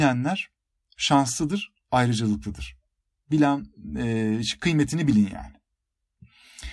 binenler şanslıdır, ayrıcalıklıdır. Bilen, e, kıymetini bilin yani.